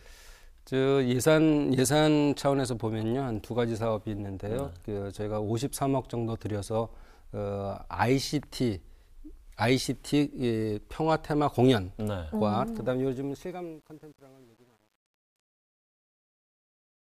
저 예산 예산 차원에서 보면요 한 두 가지 사업이 있는데요. 네. 그 저희가 53억 정도 들여서 어, ICT ICT 예, 평화 테마 공연과 네. 음. 그다음 요즘 실감 컨텐츠라는 걸 얘기 많이 하잖아요. 그래서 네. 실감 미디어